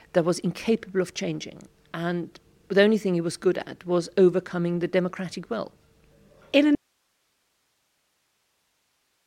that was incapable of changing, and the only thing it was good at was overcoming the democratic will. In a